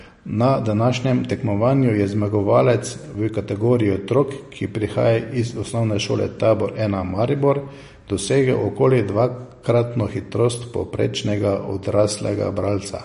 Na današnjem tekmovanju je zmagovalec v kategoriji otrok, ki prihaja iz Osnovne šole Tabor I Maribor, dosegel okoli dvakratno hitrost povprečnega odraslega bralca.